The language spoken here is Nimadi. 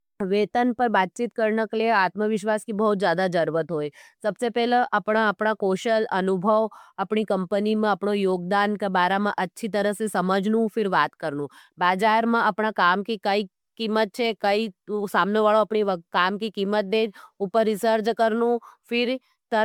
वेतन पर बातचीत करने के लिए आत्मविश्वास की बहुत ज्यादा जरूरत होई। सबसे पहले, अपना-अपना कोशल, अनुभव, अपनी कमपणी में, अपनो योगदान के बारा में अच्छी तरह से समझनू, फिर बात करनू। बाजार में अपना काम की काई कीमत छे, काम की कीमत दे, उ पर रिसर्च करनू, फिर